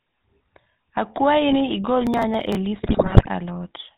Akwayi ni igol nyanya e listi mar a lot